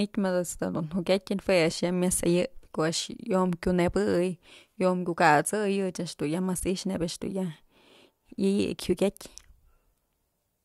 i'ityën da'a dun jukyatyën jue a'ax ya myas ayëpyë ko'o a'ax yom kunëbëy, yom kukat'sëy yëch a'ax ya'a mas i'ixë neyb a'ax dun ya'a iëyëk jukiatyë.